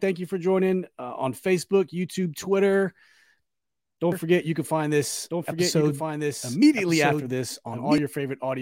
thank you for joining uh, on Facebook, YouTube, Twitter. Don't forget, you can find this episode immediately after this on all your favorite audio